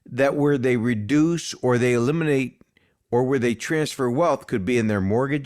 that where they reduce or they eliminate or where they transfer wealth could be in their mortgages,